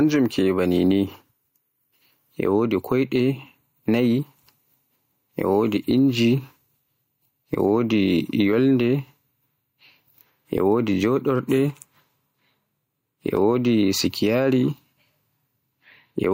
kanjum ke ba nini e wodi koyɗe, e wodi inji, e wodi yolnde, e wodi joɗorɗe, e wodi sikiyari e